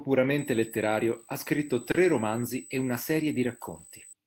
puramente letterario ha scritto tre romanzi e una serie di racconti.